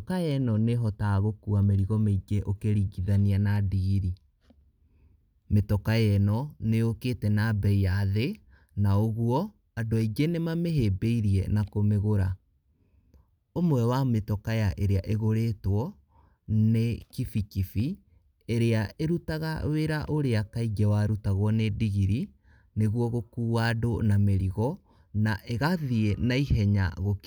ĩno nĩĩhotaga gũkua mĩrigo mĩingĩ ũĩringitahnia na ndigiri. Mĩtokaa ĩno nĩyũkĩte na mbei ya thĩ na o ũguo andũ aingĩ nĩmamĩhĩmbĩirie na kũmĩgũra. Ũmwe wa mĩtokaa ĩrĩa ĩgũrĩtwo nĩ kibikibi ĩrĩa ĩrutaga wĩra ũrĩa kaingĩ warutagwo nĩ ndigiri nĩguo gũkua andũ na mĩrigo na ĩgathiĩ naihenya gũkĩra